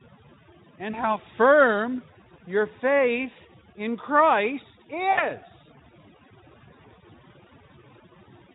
and firm your faith in Christ is.